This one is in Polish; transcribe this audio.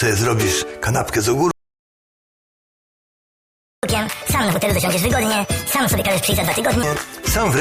sobie zrobisz kanapkę z ogórkiem, sam na fotelu zasiądziesz wygodnie, sam sobie każesz przyjść za dwa tygodnie, sam